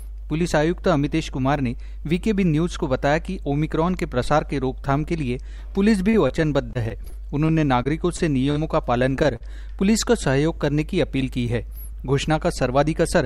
police आयुक्त अमितेश कुमार ने B news को बताया कि ओमिक्रॉन के प्रसार के रोकथाम के लिए पुलिस भी वचनबद्ध है उन्होंने नागरिकों से नियमों का पालन कर पुलिस को सहयोग करने की अपील की है घोषणा का सर्वाधिक असर